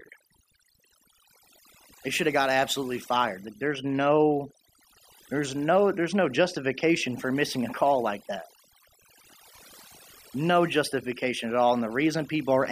They should have got absolutely fired. Like, there's no, there's no, there's no justification for missing a call like that. No justification at all. And the reason people are